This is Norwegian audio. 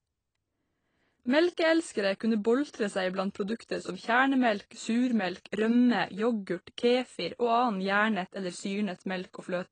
Melkeelskere kunne boltre seg blant produkter som kjernemelk, surmelk, rømme, yoghurt, kefir og annen gjærnet eller syrnet melk og fløte.